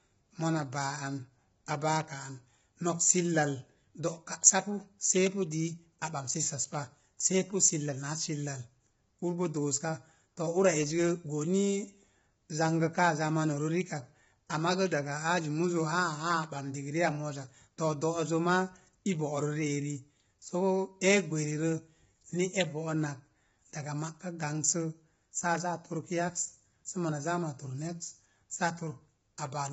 Mona baa an, a baak an, nok sillal dō ka'sapu seepu sillal naa sillal, ur boo dooska. To, ura azigə goo ni zangəkaa zamanurə rikak, a magə daga aji muzo haa haa a ɓams digirii a mo̱o̱zak, to, do̱'o̱zə maa i bo̱'rə ri'eri. Soo ee oweri rə ni e bo̱ onak, daga ma'ala gangsə saa zaa a fork yaks, sə mona zaa mona for yaks, saa fork, a baa